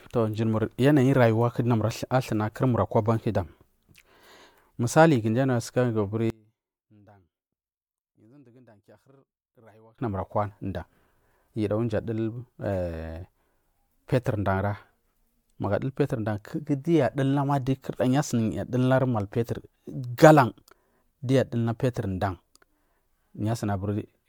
Toh mjirmur yanayi rayuraku thaekurmur akwa lanku dam misali kumji anu askagu aburi dan zugu dan kul ahuri rayuwa dumurkra dan yudagu ndu mur adul petro danra magu adul petro dan kuku duyu adul yu adulnari malpetro galan dugu adulna malpetro dan yu asuni aburi